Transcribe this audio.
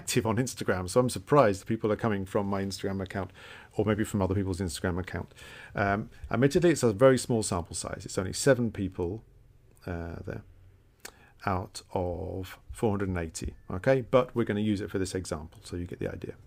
active on Instagram. So I'm surprised people are coming from my Instagram account or maybe from other people's Instagram account. Um, admittedly, it's a very small sample size. It's only seven people uh, there out of 480. Okay, but we're going to use it for this example. So you get the idea.